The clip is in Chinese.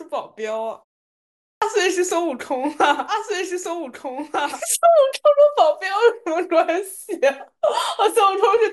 保镖啊，阿虽是孙悟空啊，孙悟空跟保镖有什么关系啊？我孙悟空是